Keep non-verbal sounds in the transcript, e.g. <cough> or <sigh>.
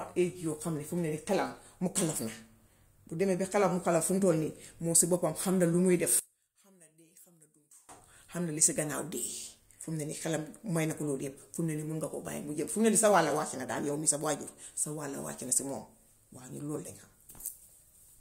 <hesitation> age yoo xam ni fum ne rekk xelem mukalaf na. Bu demee ba xelem mukalaf, fum tollu nii, moom si boppom xam na lu mooy def; xam na dee, xam na dundu. Xam na li si gannaaw dee. Fum ne nii xelem may na ko loolu yépp. Fum ne nii mun nga ko bàyyi mu jël. Fum ne nii sa wàll wàcc na daal, yaw mii sa waajur, sa wàll wàcc na si moom. Waaw ñun lool lañ xam.